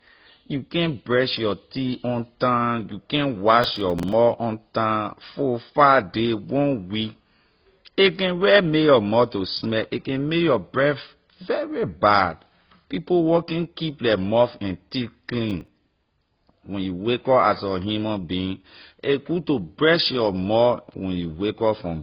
you can’t brush your teeth on time you can wash your mouth on time four five day one week a can real make your mouth smell a can make your breath very bad people wor can keep la mouth and teeth clean when you wake up as a human being a good to brush your mouth when you wake up from